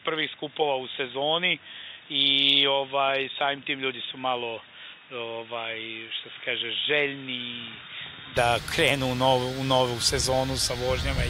prvih skupova u sezoni, i ovaj, samim tim ljudi su malo ovaj, što se kaže, željni da krenu u novu, u novu sezonu sa vožnjama i